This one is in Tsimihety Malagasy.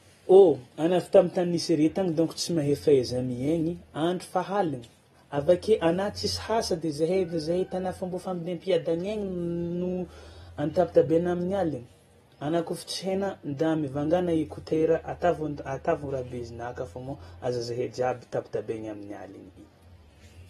Oh, anà avy tam'tany nisy are tany dônko tsy mahay fahaiza-miaigny, andro fa haligny avy ake anà tsisy asa de zahay zahay itanà fa mbô fa ndeha ampiadagn'aigny no antabatabaina amin'ny aligny, anà kaofa fa tsy hainà da mivangana écouteur atavo t- atavo rabezinà ka fa mô aza zahay jiaby tabatabaigna amin'ny aligny.